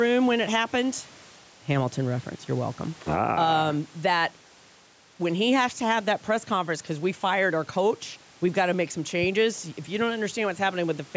room when it happened. Hamilton reference. You're welcome. Ah. Um, that when he has to have that press conference because we fired our coach, we've got to make some changes. If you don't understand what's happening with the